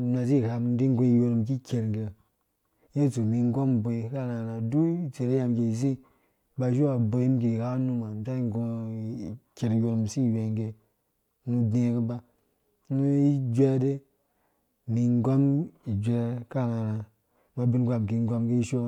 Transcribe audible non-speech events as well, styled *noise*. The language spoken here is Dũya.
inasi igham idi igu iyornum ki ikerngge ngge itsu umum ingɔm uboi karharha duk itser iyi ha umum ki izi ba si wea uboi iki igha unuma isaki ingu iyormum si ikerngge ru *unintelligible* ni ijue dai mi igɔm ijue karharha bɔr ubinkpu ha umum ki ingɔm kishoo